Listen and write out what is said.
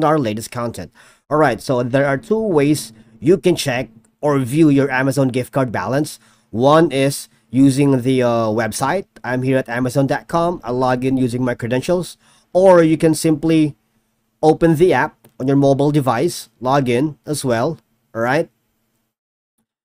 our latest content. Alright, so there are two ways you can check or view your Amazon gift card balance. One is using the uh, website. I'm here at Amazon.com. I log in using my credentials. Or you can simply open the app on your mobile device, log in as well. All right.